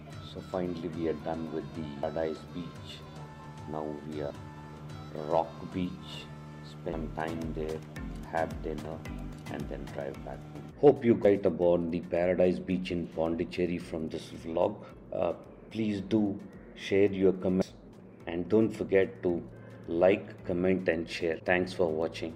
so finally we are done with the paradise beach now we uh, rock beach spend some time there have dinner and then drive back hope you insight about the paradise beach in pondicherry from this vlog uh, please do share your comments and don't forget to like comment and share thanks for watching